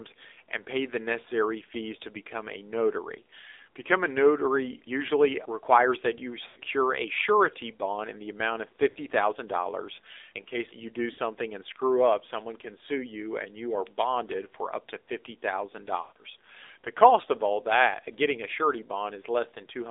and pay the necessary fees to become a notary. Become a notary usually requires that you secure a surety bond in the amount of $50,000. In case you do something and screw up, someone can sue you and you are bonded for up to $50,000. The cost of all that, getting a surety bond, is less than